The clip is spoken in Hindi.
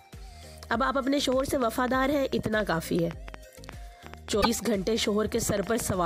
अब आप अपने शोहर से वफ़ादार हैं इतना काफ़ी है चौबीस घंटे शोहर के सर पर सवार